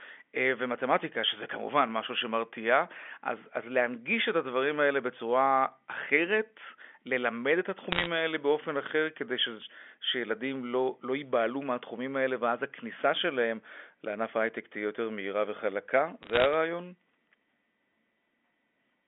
אה, ומתמטיקה, שזה כמובן משהו שמרתיע, אז, אז להנגיש את הדברים האלה בצורה אחרת, ללמד את התחומים האלה באופן אחר, כדי ש, שילדים לא, לא ייבהלו מהתחומים האלה, ואז הכניסה שלהם לענף ההייטק תהיה יותר מהירה וחלקה, זה הרעיון?